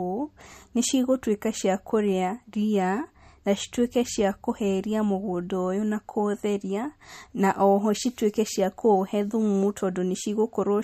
ũ, nícigũtwĩka cia kũrĩa ria, na citwĩke cia kũheria mũgũnda ũyũ na kũútheria, na oho citwĩke cia kũũhe thumu tondũ nĩcigũkorwo